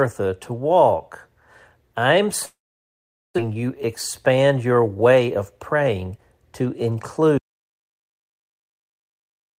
Bertha to walk. I'm suggesting you expand your way of praying to include